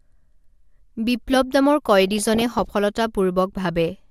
বিপ্লৱ নামৰ কয়দীজনে সফলতা পূৰ্বক ভাৱে